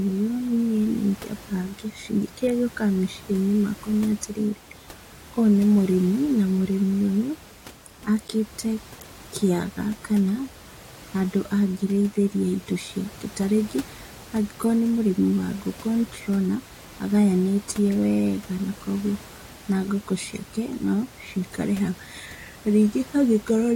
ũyũ, niĩ nĩnyambaga ngeciria, kĩrĩa gĩũkaga meciria-inĩ makwa nĩ atĩrĩrĩ, ũyũ nĩ mũrĩmi na mũrĩmi ũyũ akĩte kĩaga kana handũ angĩrĩithĩria indo ciake, ta rĩngĩ angĩkorwo nĩ mũrĩmi wa ngũkũ nĩ tũrona agaya nĩtie wega na kũoguo na ngũkũ ciake no cikare hau. Na angĩkorwo